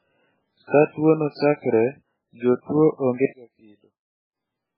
ka tuwono chakre, jotuwo ongega kido